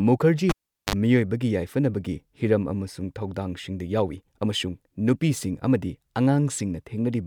ꯃꯨꯈꯔꯖꯤ ꯃꯤꯑꯣꯢꯕꯒꯤ ꯌꯥꯢꯐꯅꯕꯒꯤ ꯍꯤꯔꯝ ꯑꯃꯁꯨꯡ ꯊꯧꯗꯥꯡꯁꯤꯡꯗ ꯌꯥꯎꯏ ꯑꯃꯁꯨꯡ ꯅꯨꯄꯤꯁꯤꯡ ꯑꯃꯗꯤ ꯑꯉꯥꯡꯁꯤꯡꯅ ꯊꯦꯡꯅꯔꯤꯕ